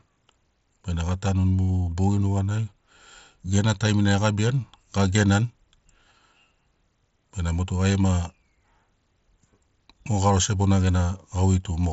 benamo ga tanuni mu bogi nuganai gena taimina na e gabiani ga genani benamo mo tu gai gema mo garo sebona gema gauvei tu moga